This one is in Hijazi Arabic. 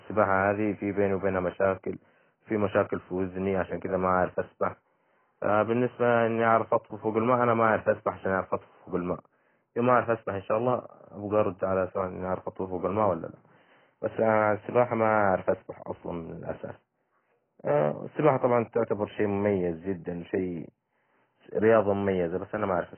السباحة هذي في بيني وبينها مشاكل، في مشاكل في وزني عشان كذا ما أعرف أسبح، بالنسبة إني أعرف أطفو فوق الماء أنا ما أعرف أسبح عشان أعرف أطفو فوق الماء، يوم ما أعرف أسبح إن شاء الله أبقى أرد على سؤال إني أعرف أطفو فوق الماء والا لا، بس السباحة ما أعرف أسبح أصلًا من الأساس، السباحة طبعًا تعتبر شيء مميز جدًا شيء رياضة مميزة بس أنا ما أعرف